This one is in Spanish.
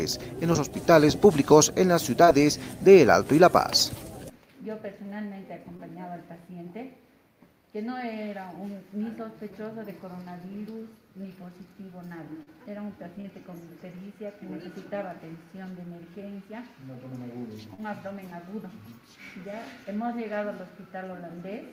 en los hospitales públicos en las ciudades de El Alto y La Paz. Yo personalmente acompañaba al paciente que no era ni sospechoso de coronavirus ni positivo nadie. Era un paciente con pericia que necesitaba atención de emergencia. Un abdomen agudo. Ya hemos llegado al hospital holandés,